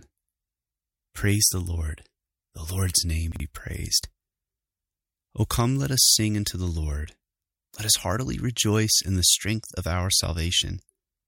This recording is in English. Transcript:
Praise the Lord. The Lord's name be praised. O come, let us sing unto the Lord. Let us heartily rejoice in the strength of our salvation.